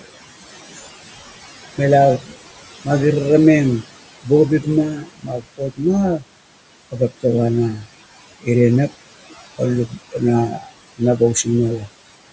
melar magirarameng bugabipma, ma papot ma pageap toruam na ire nap duk ire nap na nap ousingnualap.